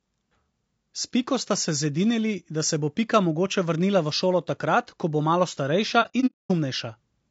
S Piko sta se zedinili, da se bo Pika mogoče vrnila v šolo takrat, ko bo malo starejša in razumnejša.